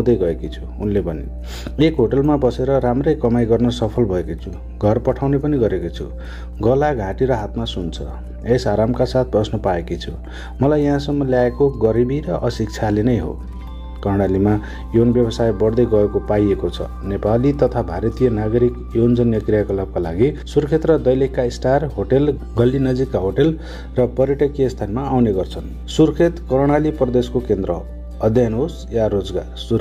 गएकी छु उनले भनिन् एक होटलमा बसेर राम्रै कमाइ गर्न सफल भएकी छु घर पठाउने पनि गरेकी छु गला घाँटी र हातमा सुन्छ यस आरामका साथ बस्न पाएकी छु मलाई यहाँसम्म ल्याएको गरिबी र अशिक्षाले नै हो कर्णालीमा यौन व्यवसाय बढ्दै गएको पाइएको छ नेपाली तथा भारतीय नागरिक यौनजन्य क्रियाकलापका लागि सुर्खेत र दैलेखका स्टार होटेल गल्ली नजिकका होटेल र पर्यटकीय स्थानमा आउने गर्छन् सुर्खेत कर्णाली प्रदेशको केन्द्र हो अध्ययन होस् या रोजगार